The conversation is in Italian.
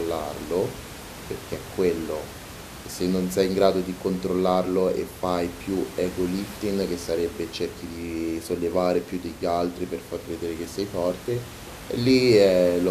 controllarlo, perché è quello. E se non sei in grado di controllarlo e fai più ego lifting, che sarebbe cerchi di sollevare più degli altri per far vedere che sei forte, lì eh, lo